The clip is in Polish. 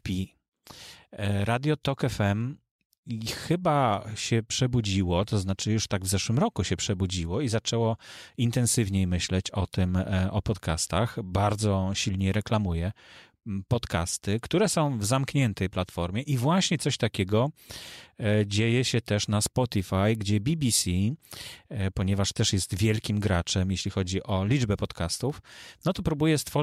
śpi. E, Radio Tok FM chyba się przebudziło, to znaczy już tak w zeszłym roku się przebudziło i zaczęło intensywniej myśleć o tym, e, o podcastach. Bardzo silnie reklamuje podcasty, które są w zamkniętej platformie i właśnie coś takiego e, dzieje się też na Spotify, gdzie BBC, e, ponieważ też jest wielkim graczem, jeśli chodzi o liczbę podcastów, no to próbuje